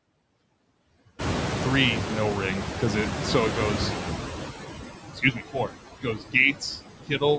three no ring because it so it goes. Excuse me, four. It goes Gates, Kittle,